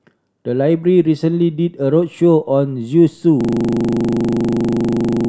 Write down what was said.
the library recently did a roadshow on Zhu Xu